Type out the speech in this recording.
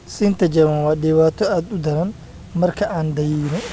Sinta jaban waa dhibaato aad u daran marka aan da'eyno.